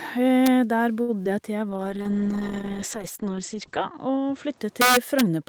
Der bodde jeg til jeg var en seksten år, cirka, og flyttet til